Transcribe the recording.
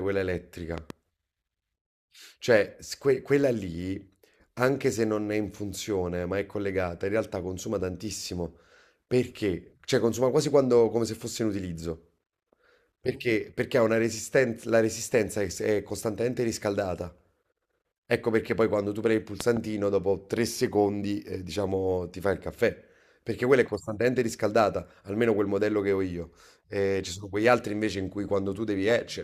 quella elettrica. Cioè, s- que- quella lì, anche se non è in funzione, ma è collegata, in realtà consuma tantissimo. Perché? Cioè, consuma quasi quando, come se fosse in utilizzo. Perché? Perché ha una resistenza, la resistenza è è costantemente riscaldata. Ecco perché poi quando tu premi il pulsantino, dopo tre secondi, eh, diciamo, ti fa il caffè. Perché quella è costantemente riscaldata, almeno quel modello che ho io. Eh, ci sono quegli altri invece in cui quando tu devi, eh, ci